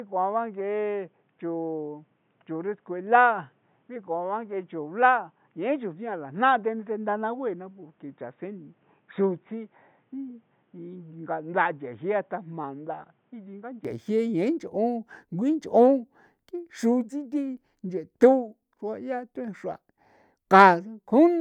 iku'a bage'e chu ri scuela, binku'an bage'e chu bla jichunxi'ala na kensen ndanague'ena por qué chasen xru tsji nganda nche xia tajma na inchin ngaan nche jie yencho'o nguin ncho'o xru'in thi ye ncheto guayaa thi xra kara njuini